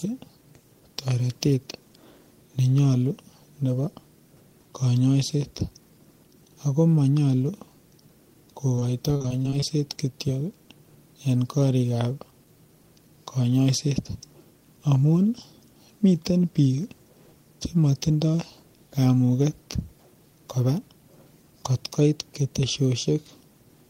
toretet nenyolu nebo kanyaiset ako manyalu kokoto kanyaiset kityo en korikab kanyaiset amun mitein biik chematindoi kamuget koba kotkoit ketesioshek